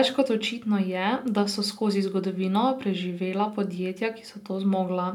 Več kot očitno je, da so skozi zgodovino preživela podjetja, ki so to zmogla.